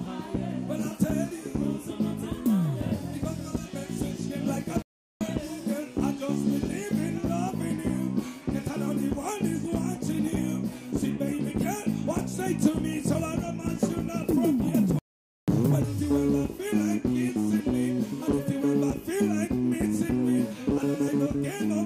one is watching him. See, baby girl, what say to me? Till I remind you not from here to bottom. But if you ever feel like kissing me, and if you ever feel like missing me, I don't I'm